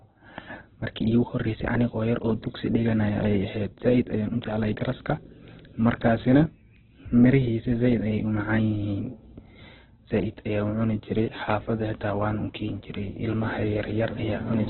,markii iigu horeyse anigoo yar oo dugsi dhiganayo ayeey eheed ,zaaid ayaan u jeclaay garsaka ,markaasi na mirahiisa zaaid ayeey u macaan yihiin ,zaaid ayaan u cuni jiray ,xafada xitaa waana u keen jiray ilmaha yar yar ayaa cuni